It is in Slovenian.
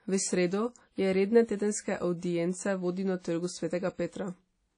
V sredo je redne tedenske avdience vodil na Trgu Svetega Petra.